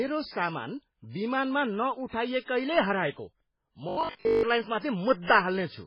मेरो सामान विमानमा नउठाइएकैले हराएको। म एयलाइन्समाथि मुद्दा हाल्नेछु।